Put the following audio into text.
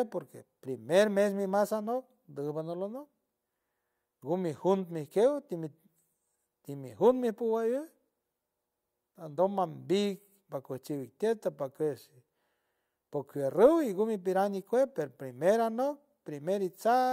porque primer mes nimas anok dubala anok gumi jon mij kew timi timi jun mi puj walley andom mambí pakuej chiw tiet sapakuesh poj kiaj riuw y gumi piran ñikuej pero primer anok primer itsaj